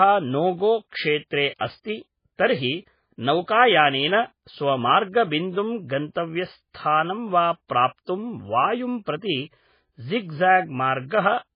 नोगोक्षेत्रे अस्ति तर्हि नौकायानेन स्वमार्गबिन्दुं गन्तव्यस्थानं वा प्राप्तुं वायुं प्रति ज़िग ज़ैग्मार्गः